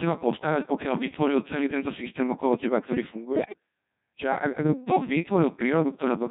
teba postarať, pokiaľ vytvoril celý tento systém okolo teba, ktorý funguje. Že ak, ak Boh vytvoril prírodu, ktorá